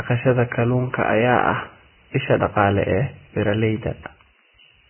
Dhaqashada kalluunka ayaa ah isha dhaqaale ee beeralayda.